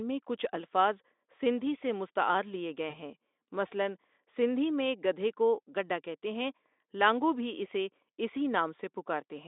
میں کچھ الفاظ سندھی سے مستعار لیے گئے ہیں، مثلا سندھی میں گدھے کو گڈا کہتے ہیں، لانگو بھی اسے اسی نام سے پکارتے ہیں۔